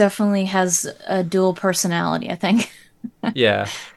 definitely has a dual personality. I think. yeah.